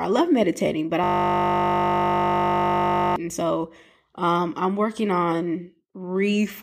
I love meditating, but I And so um, I'm working on reframing